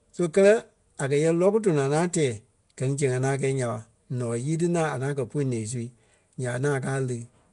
So kɛlɛ a kɛ̀ yɛ lɔku tɔnɔ a ŋaŋ tɛɛ gɛ ni zɛŋ a ŋaŋ kɛi nya ɓa ǹɔɔ nyiti ŋaŋ a ŋaŋ kɛ pui ǹeɣii sui ya ɓé ŋaŋ a kaa lí